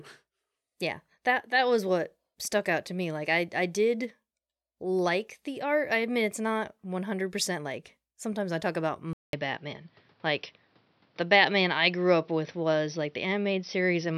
Yeah. That that was what stuck out to me. Like I I did like the art. I admit it's not 100% like sometimes I talk about my Batman. Like the Batman I grew up with was like the animated series and